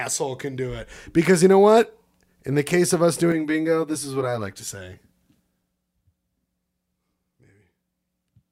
asshole can do it. Because you know what? In the case of us doing bingo, this is what I like to say.